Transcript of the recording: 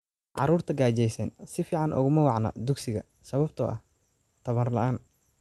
Carruurta gaajaysan si fiican uguma wacna dugsiga sababtoo ah tamar la'aan.